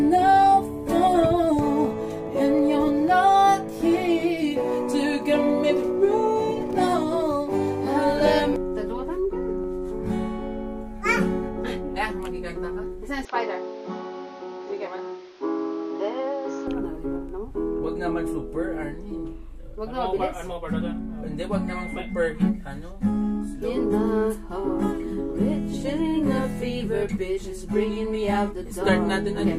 magigagna ka? Isa spider. Sige man. There's, ano, ano? Huwag na mag-super, Arnie. Wag na ano mabilis. Ano mo pa doon? Hindi, huwag na mag-super. Ano? In my heart, reaching a fever pitch is bringing me out the door. Start natin okay.